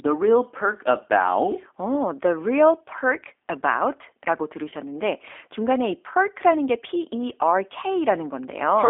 The real perk about. 어, the real perk about 라고 들으셨는데, 중간에 이 perk라는 게 p-e-r-k라는 건데요.